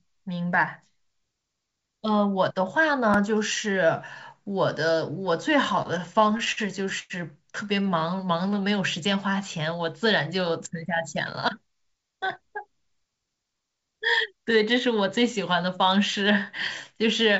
明白。呃，我的话呢，就是我的我最好的方式就是特别忙，忙的没有时间花钱，我自然就存下钱了。对，这是我最喜欢的方式，就是